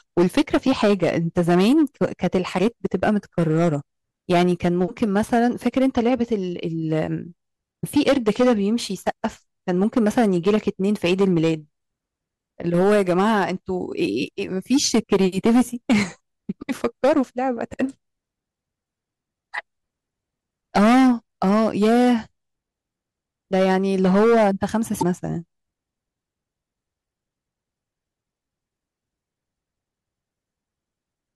والفكرة في حاجة انت زمان ك- كانت الحاجات بتبقى متكررة يعني كان ممكن مثلا فاكر انت لعبة في قرد كده بيمشي يسقف كان ممكن مثلا يجي لك اتنين في عيد الميلاد اللي هو يا جماعة انتوا إيه إيه إيه مفيش كرياتيفيتي يفكروا في لعبة تانية اه اه ياه ده يعني اللي هو انت خمسة مثلا